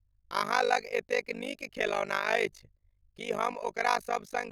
अहाँ लग एतेक नीक खेलौना अछि। की हम ओकरा सभ सङ्ग